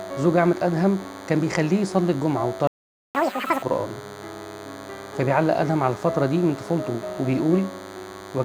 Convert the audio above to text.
زوج عمة أدهم كان بيخليه يصلي الجمعة والتراويح ويحفظه القرآن فبيعلق أدهم على الفترة دي من طفولته وبيقول